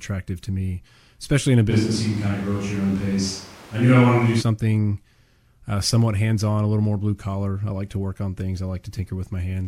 attractive to me, especially in a business you can kind of grow at your own pace. I knew I wanted to do something uh, somewhat hands on, a little more blue collar. I like to work on things, I like to tinker with my hands.